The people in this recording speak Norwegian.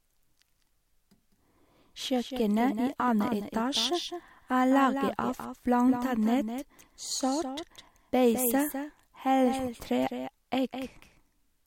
Kjøkkenet i annen etasje er laget av blant annet sort, beiset heltre eik.